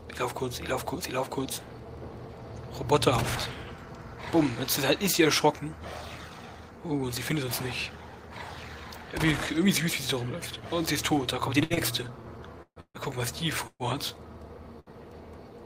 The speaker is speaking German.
ich lauf kurz, ich lauf kurz, ich lauf kurz. Roboterhaft. Bumm, jetzt ist, ist sie erschrocken. Oh, sie findet uns nicht. Irgendwie, süß, wie sie da rumläuft. Und sie ist tot. Da kommt die nächste. Mal gucken, was die vorhat.